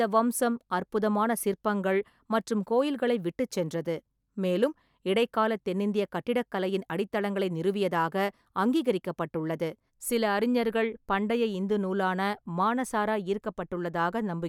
வம்சம் அற்புதமான சிற்பங்கள் மற்றும் கோயில்களை விட்டுச் சென்றது, மேலும் இடைக்கால தென்னிந்திய கட்டிடக்கலையின் அடித்தளங்களை நிறுவியதாக அங்கீகரிக்கப்பட்டுள்ளது, சில அறிஞர்கள் பண்டைய இந்து நூலான மானசார ஈர்க்கப்பட்டதாக